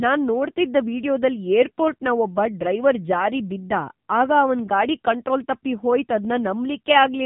ನಾನ್ ನೋಡ್ತಿದ್ದ ವಿಡಿಯೋದಲ್ ಏರ್ಪೋರ್ಟ್ನ ಒಬ್ಬ ಡ್ರೈವರ್ ಜಾರಿ ಬಿದ್ದ ಆಗ ಅವನ್ ಗಾಡಿ ಕಂಟ್ರೋಲ್ ತಪ್ಪಿ ಹೋಯ್ತ್ ಅದ್ನ ನಂಬಲಿಕ್ಕೇ ಆಗ್ಲಿಲ್ಲ.